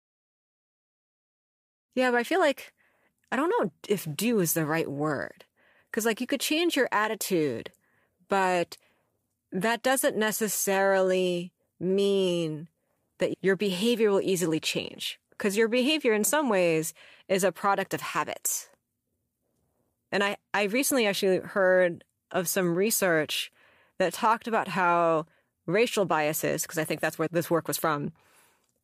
Yeah, but I feel like I don't know if do is the right word. Cuz like you could change your attitude, but that doesn't necessarily mean that your behavior will easily change because your behavior in some ways is a product of habits. And I, I recently actually heard of some research that talked about how racial biases, because I think that's where this work was from,